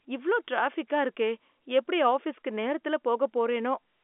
இவ்ளோ டிராபிக்கா இருக்கே, எப்படி ஆஃபீஸ்க்கு நேரத்துல போகப்போறேனோ